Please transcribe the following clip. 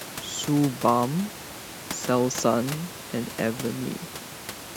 Suu Balm Selsun and Avene